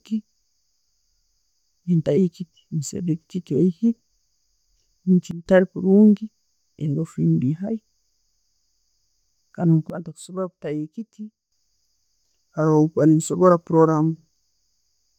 nentayo ekiti, Nensera ekiti ekili hayi nechumitayo kurungi, oburoffu nebwehaho kandi bwenkuba ntakusobora kutayo ekiti, haroho bwenkuba ne'nsobora kurora